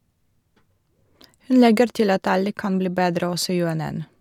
Hun legger til at alle kan bli bedre, også UNN.